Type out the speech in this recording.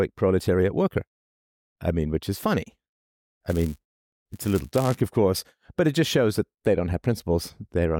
proletariat worker. I mean, which is funny. I mean, it's a little dark, of course, but it just shows that they don't have principles. They're